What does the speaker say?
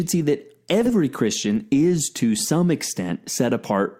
should see that every Christian is to some extent set apart